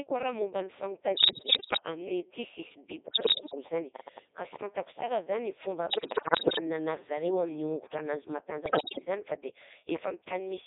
haiko a raha momba ny fagnontaniagna zany fa aminay aty sisy biby kangoroa zany ka sy fantako sara zany fomba mampagnanina ana rizareo amin'ny ongotrananjy matanjaka be zany fa efa amy tagny misy